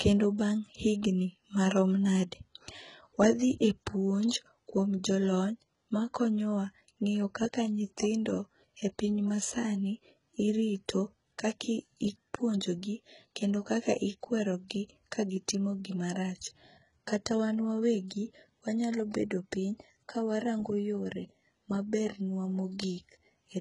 kendo bang' higni marom nabde. Wadhi e puonj kuom jolony makonyowa ng'iyo kaka nyithindo e piny masani irito kakipuonjogi kendo kaka ikwerogi kagitmo gima rach. Kata wan wawegi wanyalo bedo piny kawarango yore mabernwa mogik e